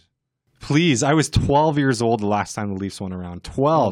Please. I was 12 years old the last time the Leafs won around. 12. Oh